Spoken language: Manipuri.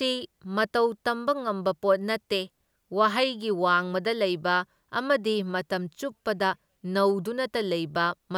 ꯃꯇꯧꯇꯝꯕ ꯉꯝꯕ ꯄꯣꯠ ꯅꯠꯇꯦ, ꯋꯥꯍꯩꯒꯤ ꯋꯥꯡꯃꯗ ꯂꯩꯕ ꯑꯃꯗꯤ ꯃꯇꯝ ꯆꯨꯞꯄꯗ ꯅꯧꯗꯨꯅꯇ ꯂꯩꯕ